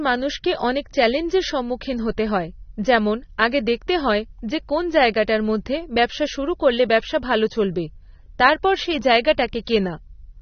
মানুষকে অনেক চ্যালেঞ্জের সন্মুখীন হতে হয়, যেমন আগে দেখতে হয় যে কোন্‌ জায়গাটার মধ্যে ব্যবসা শুরু করলে ব্যবসা ভালো চলবে, তারপর সেই জায়গাটাকে কেনা